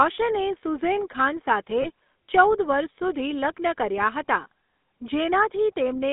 રોશને સુઝેન ખાન સાથે ચૌદ વર્ષ સુધી લગ્ન કર્યા હતા, જેનાથી તેમને